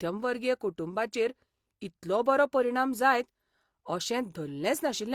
मध्यमवर्गीय कुटुंबांचेर इतलो बरो परिणाम जायत अशें धल्लेंच नाशिल्लें